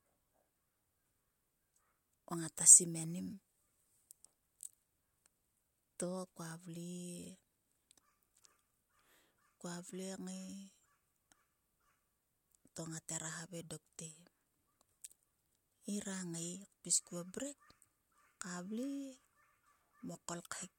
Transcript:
Ngata simenim to kua vle. kua vle ngai to ngat heva havaing dok te ngira ngai kpis kuo mrek ka vle. mo kolkhek